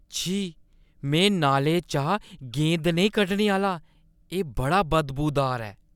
छी, में नाले चा गेंद नेईं कड्ढने आह्‌ला । एह् बड़ा बदबूदार ऐ।